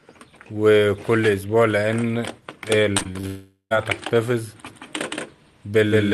وكل اسبوع لان الزجاجة هتحتفظ